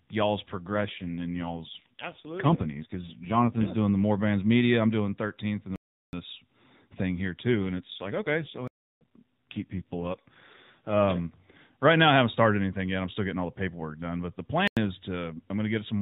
y'all's progression in y'all's absolutely companies because Jonathan's yeah. doing the more bands media, I'm doing 13th, and then this thing here too. And it's like, okay, so keep people up. Um, yeah. Right now, I haven't started anything yet. I'm still getting all the paperwork done, but the plan is to I'm going to get some